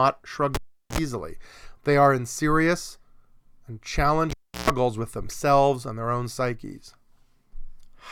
shrug easily. They are in serious and challenging struggles with themselves and their own psyches.